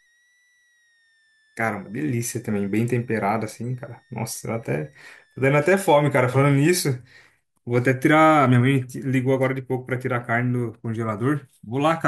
Cara, uma delícia também, bem temperada assim, cara. Nossa, eu até. Tô dando até fome, cara. Falando nisso, vou até tirar. Minha mãe ti- ligou agora de pouco pra tirar a carne do congelador. Vou lá, cara,